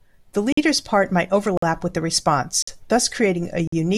The leader's part might overlap with the response, thus creating a unique